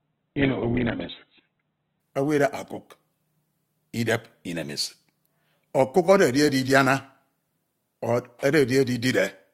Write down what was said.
inoho owu ineonesid, owuidaha ọkwe idep inemesid, ọkuk ededi edi- diana o ededi edire